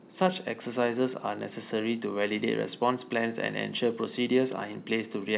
such exercises are necessary to validate response plans and ensure procedures are in place to react